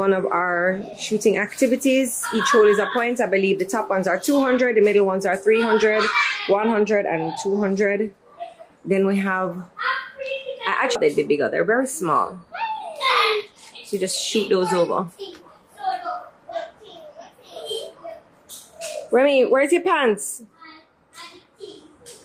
one of our shooting activities. Each hole is a point. I believe the top ones are 200, the middle ones are 300, 100 and 200 then we have actually they'd be bigger they're very small so you just shoot those over remy where's your pants